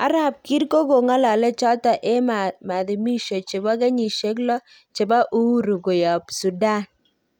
Arap kiir ko kongalale chato en madhimisho chepo kenyisiek lo chepo uhuru koyap sudan